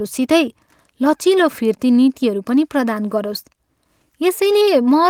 फिटिङ्हरूसितै लचिलो फिर्ती नीतिहरू पनि प्रदान गरोस्, यसैले म